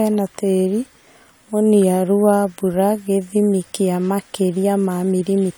tĩri mũniaru na mbura gĩthimi kĩa makĩria ma milimita